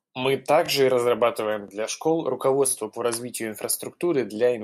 Мы также разрабатываем для школ руководство по развитию инфраструктуры для